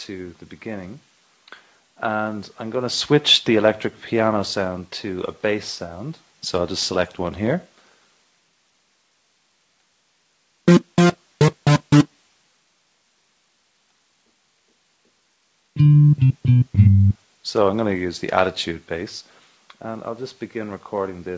to the beginning and I'm going to switch the electric piano sound to a bass sound. So I'll just select one here. So I'm going to use the attitude bass and I'll just begin recording this